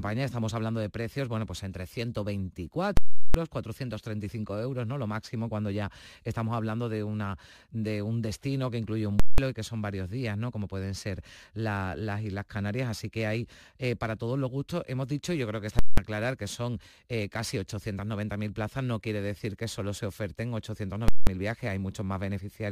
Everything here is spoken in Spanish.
campaña. Estamos hablando de precios, bueno, pues entre 124 euros, 435 euros, ¿no? Lo máximo cuando ya estamos hablando de, una, de un destino que incluye un vuelo y que son varios días, ¿no? Como pueden ser las Islas Canarias, así que hay eh, para todos los gustos. Hemos dicho, yo creo que está aclarar que son eh, casi casi mil plazas, no quiere decir que solo se oferten mil viajes, hay muchos más beneficiarios